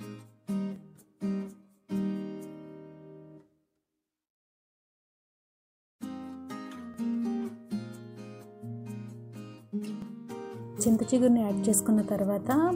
చింత చిగురుని యాడ్ చేసుకున్న తర్వాత